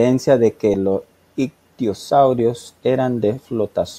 evidencia de que los ictiosaurios eran de flotación